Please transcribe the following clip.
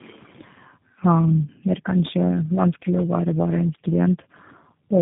Det er kanskje vanskelig å være bare en student